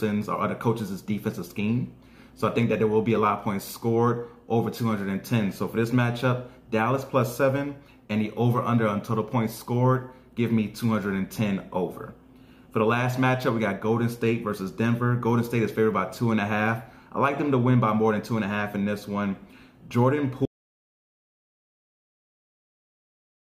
or other coaches' defensive scheme. So I think that there will be a lot of points scored over 210. So for this matchup, Dallas plus seven and the over under on total points scored, give me 210 over. For the last matchup, we got Golden State versus Denver. Golden State is favored by two and a half. I like them to win by more than two and a half in this one. Jordan Poole,